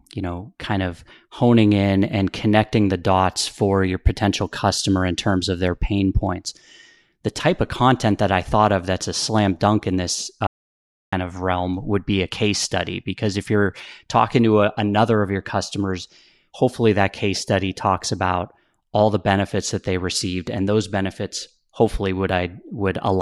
you know kind of honing in and connecting the dots for your potential customer in terms of their pain points the type of content that i thought of that's a slam dunk in this kind of realm would be a case study because if you're talking to a, another of your customers hopefully that case study talks about all the benefits that they received and those benefits hopefully would i would